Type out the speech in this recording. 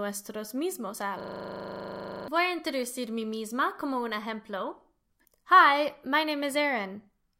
nuestros mismos a Voy a introducir mi misma como un ejemplo. Hi, my name is Erin.